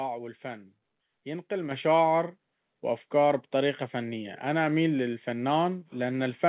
والفن، ينقل مشاعر وأفكار بطريقة فنية. أنا أميل للفنان، لأن الفن